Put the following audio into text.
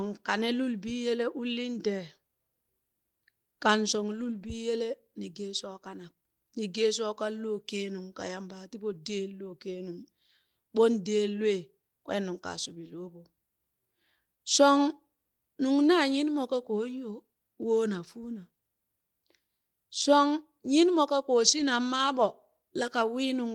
kane lul biyele ullin dee, kan shong lul biyele ni geeshoo kanak ni gee shoo kan loo ke nuŋ ka Yamba aa tiɓo deen loo kenung, ɓon deen lwee, kwen nuŋ kaa shuɓi loɓo. shong nuŋ naa nyinmo kakoon yo, woona fuuna shong nyinmo kakoon shinan maaɓo, laka wii nundg